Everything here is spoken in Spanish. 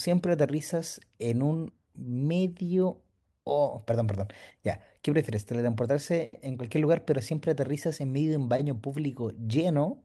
siempre aterrizas en un medio... o perdón, perdón. Ya. ¿Qué prefieres? ¿Teletransportarse en cualquier lugar, pero siempre aterrizas en medio de un baño público lleno